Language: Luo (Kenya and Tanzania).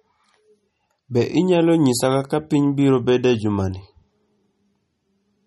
Be inyalo nyisa kaka piny biro bedo e juma ni